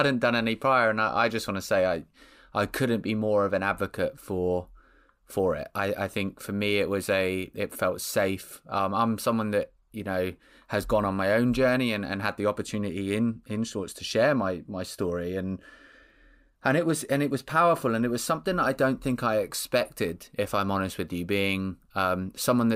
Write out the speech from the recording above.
hadn't done any prior, and I, I just want to say I I couldn't be more of an advocate for for it. I, I think for me it was a it felt safe. Um, I'm someone that you know has gone on my own journey and, and had the opportunity in in Schwartz to share my my story and and it was and it was powerful and it was something that I don't think I expected if I'm honest with you being um, someone